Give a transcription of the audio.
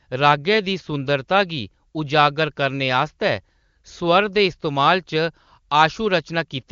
रागै दी सुंदरता गी उजागर करने आस्तै स्वर दे इस्तेमाल च आशुरचना कीती